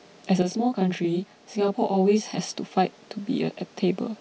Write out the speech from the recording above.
as a small country Singapore always has to fight to be at the table